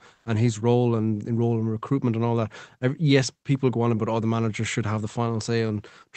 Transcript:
and his role and role and recruitment and all that. yes, people go on about oh, the managers should have the final say on